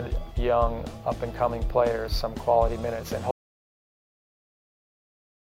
young, up-and-coming players some quality minutes, and hopefully